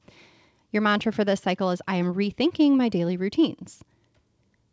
Your mantra for this cycle is I am rethinking my daily routines.